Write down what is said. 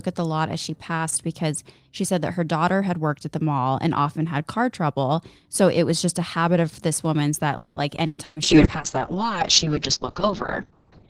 at the lot as she passed because she said that her daughter had worked at the mall and often had car trouble. So it was just a habit of this woman's that, like, anytime she would pass that lot, she would just look over.